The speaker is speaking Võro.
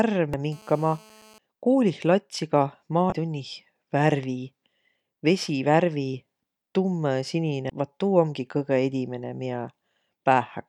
värme, minka ma koolih latsiga maalitunnih värvi. Vesivärvi tummõsinine vat tuu omgi kõgõ edimäne, miä päähä